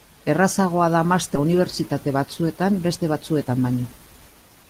Errazagoa da master unibertsitate batzuetan beste batzuetan baino.